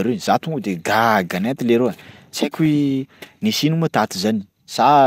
za tonga de gaga nenty leroa tsy haiko hoe nisy ino ma tato zany sa